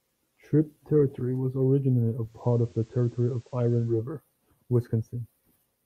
Tripp Territory was originally a part of the territory of Iron River, Wisconsin.